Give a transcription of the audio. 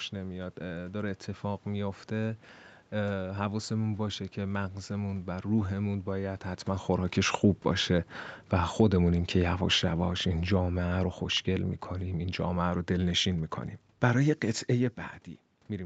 نمیاد داره اتفاق میافته حواسمون باشه که مغزمون و روحمون باید حتما خوراکش خوب باشه و خودمونیم که یواش یواش این جامعه رو خوشگل میکنیم این جامعه رو دلنشین میکنیم برای قطعه بعدی میریم